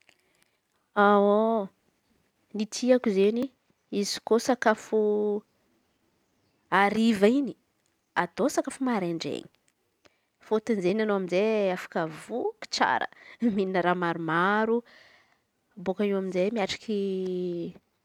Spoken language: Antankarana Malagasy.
Ny tiako izen̈y izy kô sakafo hariva in̈y atô sakafo maraindreiny. Fôtony izen̈y anô amy izey afaka voky tsara mihinana raha maromaro bôaka eo amy izey miatriky